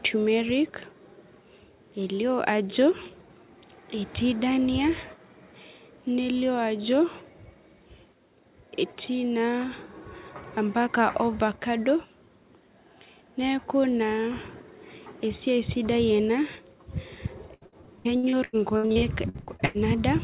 no tumeric etii dania, nelio ajo etii na ambaka overcado neaku na esiaia sidai ena kenyor nkonyek enadaa